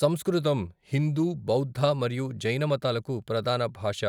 సంస్కృతం హిందూ బౌద్ధ మరియు జైన మతాలకు ప్రధాన భాష.